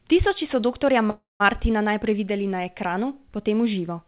Tisoči so doktorja Martina naprej videli na ekranu, potem v živo.